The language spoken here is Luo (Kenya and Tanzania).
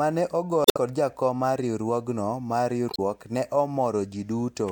mane ogol kod jakom mar riwruogno mar riwruok ne omoro jii duto